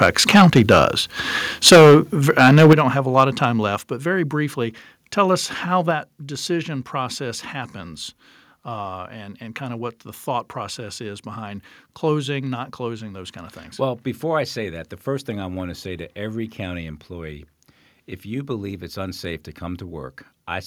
Fairfax County does. So I know we don't have a lot of time left, but very briefly, tell us how that decision process happens uh, and and kind of what the thought process is behind closing, not closing, those kind of things. Well, before I say that, the first thing I want to say to every county employee, if you believe it's unsafe to come to work, I